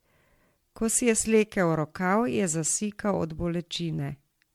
Ko si je slekel rokav, je zasikal od bolečine.